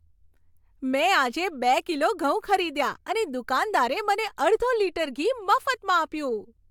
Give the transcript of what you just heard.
મેં આજે બે કિલો ઘઉં ખરીદ્યા અને દુકાનદારે મને અડધો લિટર ઘી મફતમાં આપ્યું.